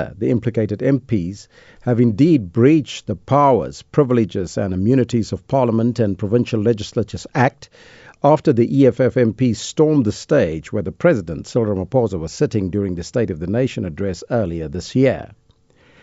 the implicated MPs have indeed breached the powers, privileges, and immunities of Parliament and Provincial Legislatures Act after the EFF MPs stormed the stage where the President, Cyril Ramaphosa, was sitting during the State of the Nation address earlier this year.